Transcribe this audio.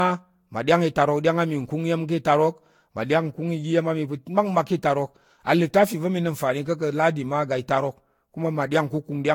mma ɗyang itarok ɗyang á nkung iya̱m ká̱ itarok, mma ɗyang nkung oga iya̱m mmakmak ká̱ itarok, alittafi va̱ i nəm nfani ko ka̱ ladi mma aga itarok kuma mma ɗyang nkukung ɗyang